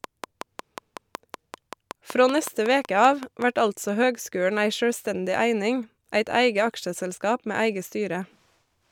Frå neste veke av vert altså høgskulen ei sjølvstendig eining , eit eige aksjeselskap med eige styre.